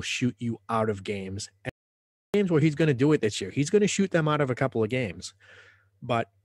shoot you out of games. And games where he's going to do it this year. He's going to shoot them out of a couple of games. But